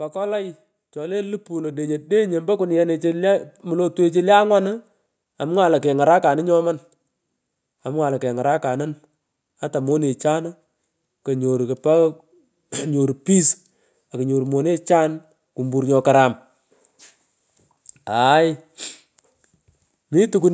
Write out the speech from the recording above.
pakalay chole elupuri odeny odeny ompo kunuyenichi mpo muteresech le angwaan amwang’ari lo kangarachumuni myoman amwangari lo kengara chamun